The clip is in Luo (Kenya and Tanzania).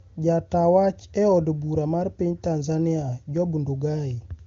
Jata wach eod bura mar piny Tanzania Job Ndugai